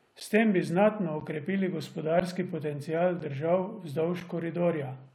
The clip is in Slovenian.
S tem bi znatno okrepili gospodarski potencial držav vzdolž koridorja.